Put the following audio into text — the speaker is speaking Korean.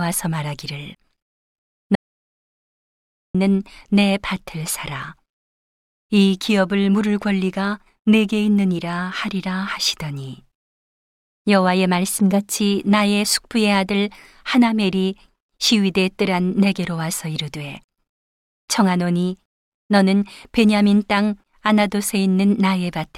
와서 말하기를 있는 내 밭을 사라. 이 기업을 물을 권리가 내게 있느니라 하리라 하시더니 여호와의 말씀같이 나의 숙부의 아들 하나멜이 시위대 뜰한 내게로 와서 이르되 청하노니 너는 베냐민 땅 아나돗에 있는 나의 밭을